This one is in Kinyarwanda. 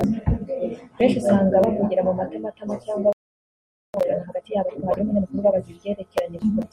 Benshi usanga bavugira mu matamatama cyangwa bongorerana hagati yabo ariko hagira umunyamakuru ubabaza ibyerekeranye na